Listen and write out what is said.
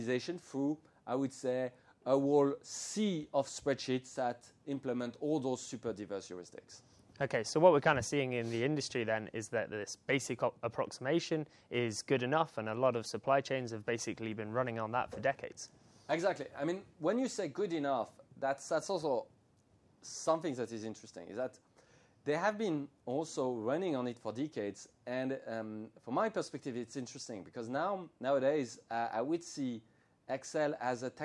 organization through, I would say, a whole sea of spreadsheets that implement all those super diverse heuristics. Okay, so what we're kind of seeing in the industry then is that this basic approximation is good enough, and a lot of supply chains have basically been running on that for decades. Exactly. I mean, when you say good enough, that's that's also something that is interesting. Is that they have been also running on it for decades, and um, from my perspective, it's interesting because now nowadays uh, I would see Excel as a